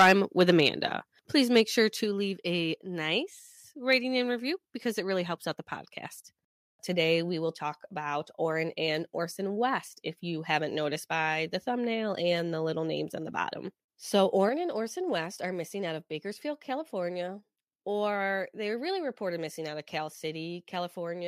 Crime with Amanda. Please make sure to leave a nice rating and review because it really helps out the podcast. Today, we will talk about Orrin and Orson West, if you haven't noticed by the thumbnail and the little names on the bottom. So, Orrin and Orson West are missing out of Bakersfield, California, or they were really reported missing out of Cal City, California,